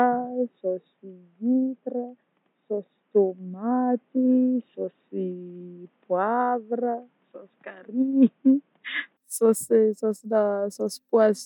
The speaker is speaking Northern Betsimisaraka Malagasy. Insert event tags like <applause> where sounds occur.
sôsy huître, sôsy tômaty, sôsy-y-y poivra, sôsy carry, <laughs> sôsy sôsina sôsy poisson